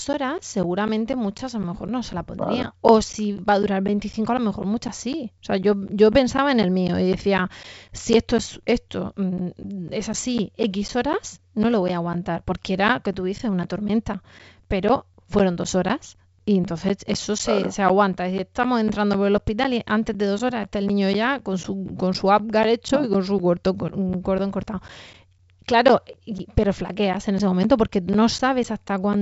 horas, seguramente muchas a lo mejor no se la pondría. O si va a durar 25, a lo mejor muchas sí. O sea, yo, yo pensaba en el mío y decía, si esto es, esto mm, es así X horas, no lo voy a aguantar, porque era, que tú dices, una tormenta. Pero fueron dos horas, y entonces eso se, se aguanta. Es decir, estamos entrando por el hospital y antes de dos horas está el niño ya con su, con su Apgar hecho ah. y con su un cordón cortado. Claro, pero flaqueas en ese momento porque no sabes hasta